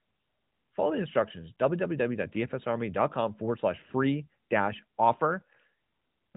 follow the instructions www.dfsarmy.com forward slash free dash offer.